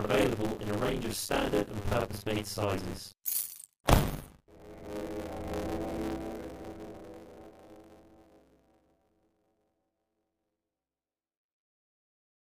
available in a range of standard and purpose-made sizes.